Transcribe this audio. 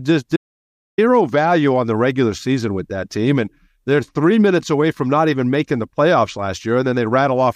just, there's zero value on the regular season with that team, and they're three minutes away from not even making the playoffs last year, and then they rattle off